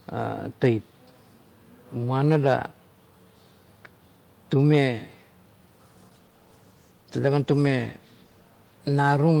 "huh" teip, moana la tume talekan tume na tiang